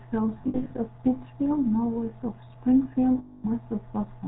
southeast of Pittsfield, northwest of Springfield, west of Boston.